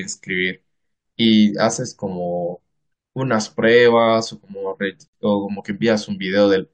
inscribir y haces como unas pruebas o como, re- o como que envías un video del